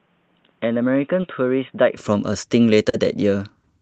an American tourist died from a sting later that year